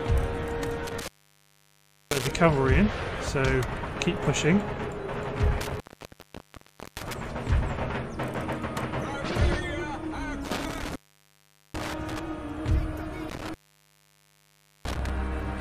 cavalry in, so keep pushing.